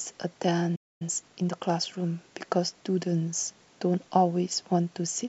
it's A dance in the classroom because students don't always want to sit